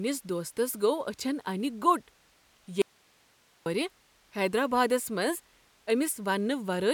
دوستس گوٚو أچھن انہ گوٚٹ ییٚلہ کور حیدرآبادس منز أمس ونٛنہٕ ورٲے